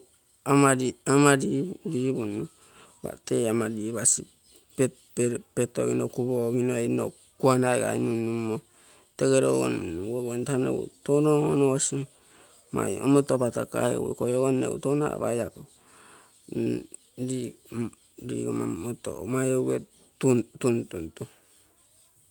ama lipui, lopate ama lipasi petogino kupogeminoi nno kuanaigai nunnunmo tege louge nunnuuguo egu entano egu touno on onogosi mai omoto patakai, egu ikoi-oogo nnego touno apai ligomma motou mai ouge tuntuntu.